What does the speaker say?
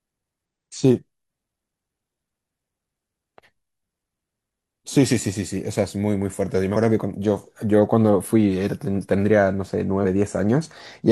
sí, sí, sí, sí, sí, sí, o sea, es muy, muy fuerte. Yo me acuerdo que con- yo, yo cuando fui era- ten- tendría, no sé, 9 10 años, y